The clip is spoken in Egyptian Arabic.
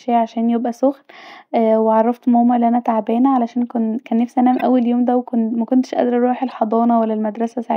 الشاي عشان يبقي سخن وعرفت ماما أن انا تعبانه عشان كنت كان نفسي انام اوي اليوم ده ومكنتش قادره اروح الحضانه ولا المدرسه